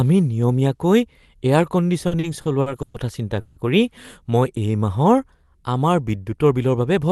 আমি নিয়মীয়াকৈ এয়াৰ-কণ্ডিশ্যনিং চলোৱাৰ কথা চিন্তা কৰি মই এই মাহৰ আমাৰ বিদ্যুতৰ বিলৰ বাবে